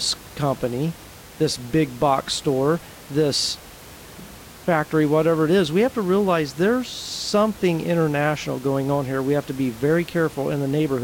company, this big box store, this factory, whatever it is, we have to realize there's something international going on here. We have to be very careful in the neighborhood